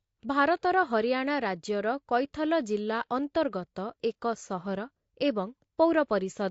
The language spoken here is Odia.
ଭାରତର ହରିୟାଣା ରାଜ୍ୟର କୈଥଲ ଜିଲ୍ଲା ଅନ୍ତର୍ଗତ ଏକ ସହର ଏବଂ ପୌର ପରିଷଦ